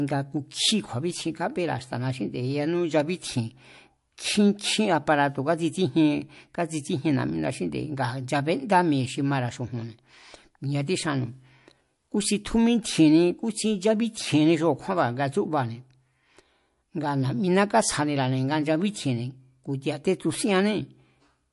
ncha ku kjí kju̱a̱bítsjien kábéra̱ xta̱na xínde̱ yanú nchabítji̱e̱n, nkjín, nkjín aparato̱ kátsitsíjien, kátsitsíjien na̱'mina xínde̱ ngaa̱ nchabénda̱ mi̱e̱ xi mara̱ xu̱ju̱nne̱ ku̱nia tíxannu̱. kúsin tjúmítji̱e̱nni, kúsín nchábítji̱e̱nni xi a̱kjúánba̱, ngaa̱ na̱'miná kátsjanira̱ nga nchabítji̱e̱nne̱ ku̱ ya̱ tetsusieanée̱,